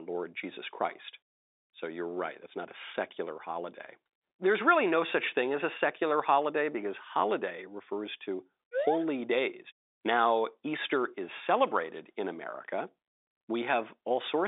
Lord Jesus Christ. So you're right, that's not a secular holiday. There's really no such thing as a secular holiday because holiday refers to holy days. Now, Easter is celebrated in America. We have all sorts